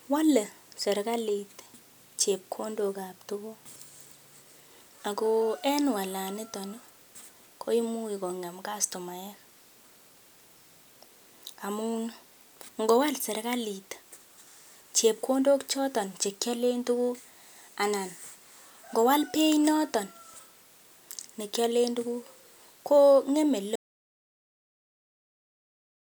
wole serkalit chepkondok ab tuguk, ago en walaniton koimuch kong'em kastomaek amun ngowal serkalit chepkondok choton che kialen tuguk anan ngowal beit noto nekialen tuguk, ko ng;eme ole